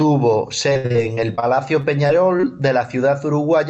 tuvo sede en el Palacio Peñarol de la ciudad uruguaya